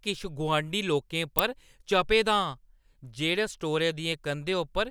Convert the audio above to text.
किश गुआंढी लोकें उप्पर चपे दा आं जेह्ड़े स्टोरै दियें कंधें उप्पर